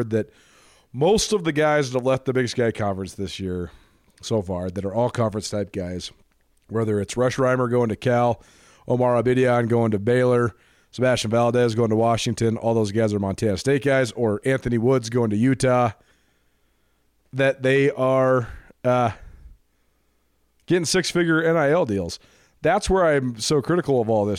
that most of the guys that have left the Big Sky Conference this year so far that are all conference type guys, whether it's Rush Reimer going to Cal, Omar Abidian going to Baylor, Sebastian Valdez going to Washington. All those guys are Montana State guys, or Anthony Woods going to Utah. That they are uh, getting six figure NIL deals. That's where I'm so critical of all this,